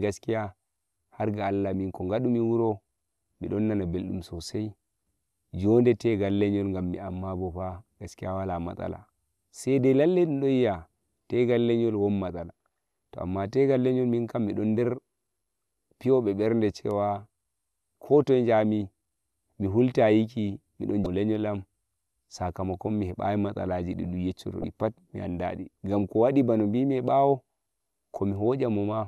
gaskiya har ga Allah min ko ngadumi wuro mi don nana mbeldum so sai njode tegal nleyol ngammi amma bo fa gaskiya wala matsala sei dei lallai dum don yi'a tegal won matsala to amma tegal nleyol min kam mi don nder piyo nberde cewa ko toye njami mi hulta yiki midon mo nleyol am sakamakon mi hebayi matsalaji di dum yeccoto di pat mi anda di ngam ko wadi bano mbimi e bawo ko mi hoya mo ma